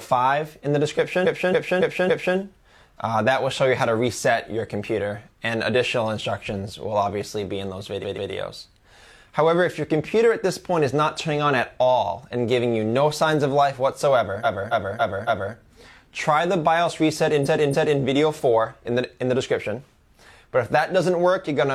five in the description. Uh, that will show you how to reset your computer, and additional instructions will obviously be in those videos. However, if your computer at this point is not turning on at all and giving you no signs of life whatsoever, try the BIOS reset in video 4 in the, in the description. But if that doesn't work, you're going to